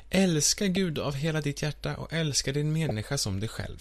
Älska Gud av hela ditt hjärta och älska din medmänniska som dig själv.